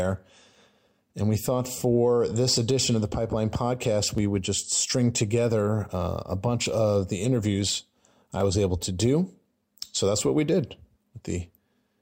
there and we thought for this edition of the Pipeline Podcast, we would just string together uh, a bunch of the interviews I was able to do. So that's what we did with the